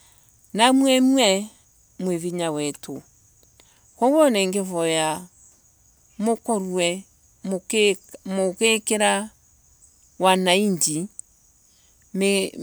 namwe mwe mwi vinya wetu koguo ningevoya mukorwe mugikira wananchi mi